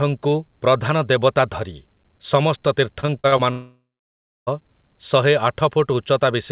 ପ୍ରଧାନ ଦେବତା ଧରି, ସମସ୍ତ ତୀର୍ଥଙ୍କରମାନଙ୍କ ଶହେ ଆଠ ଫୁଟ ଉଚ୍ଚତା